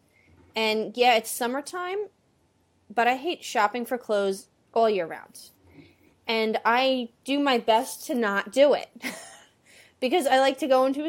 And yeah, it's summertime, but I hate shopping for clothes all year round. And I do my best to not do it. because I like to go into a